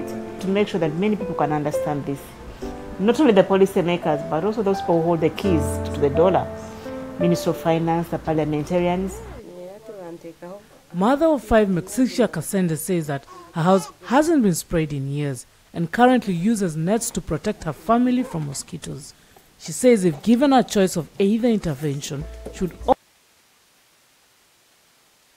to make sure that many people can understand this. Not only the policymakers, but also those who hold the keys to the dollar Minister of Finance, the parliamentarians. Mother of five Mexisha Cassandra says that her house hasn't been sprayed in years and currently uses nets to protect her family from mosquitoes. She says if given a choice of either intervention, should opt